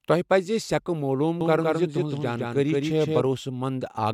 تۄہہِ پَزِ سیكہٕ معلوم كرُن زِ تُہنز جانكٲری چھے بھروسہٕ مند